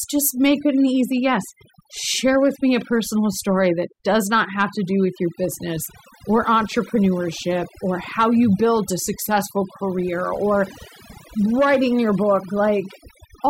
Just make it an easy yes. Share with me a personal story that does not have to do with your business or entrepreneurship or how you built a successful career or writing your book. Like